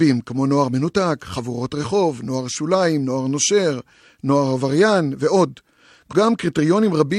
רבים, כמו נוער מנותק, חבורות רחוב, נוער שוליים, נוער נושר, נוער עבריין ועוד. גם קריטריונים רבים